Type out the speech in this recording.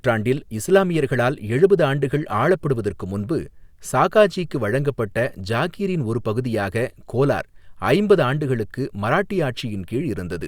நூற்றாண்டில், இஸ்லாமியர்களால் எழுபது ஆண்டுகள் ஆளப்படுவதற்கு முன்பு சாகாஜிக்கு வழங்கப்பட்ட ஜாகிரின் ஒரு பகுதியாக கோலார் ஐம்பது ஆண்டுகளுக்கு மராட்டிய ஆட்சியின் கீழ் இருந்தது.